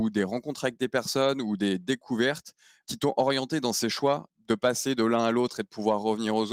des rencontres avec des personnes ou des découvertes qui t'ont orienté dans ces choix de passer de l'un à l'autre et de pouvoir revenir aux